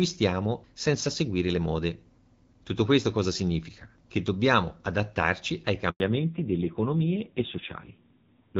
acquistiamo senza seguire le mode. Tutto questo cosa significa? Che dobbiamo adattarci ai cambiamenti delle economie e sociali. Lo